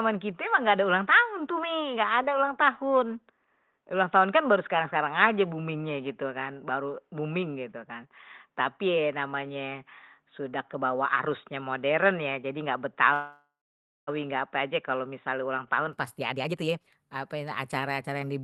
zaman kita mah nggak ada ulang tahun, tuh mi nggak ada ulang tahun, ulang tahun kan baru sekarang sekarang aje boomingnye, gitu kan baru booming gitu kan tapi ye namanye sudah kebawa arusnya modern ya jadi nggak betawi nggak ape aje, kalau misalnya ulang tahun pasti ade aja tuh ya acara-acara yang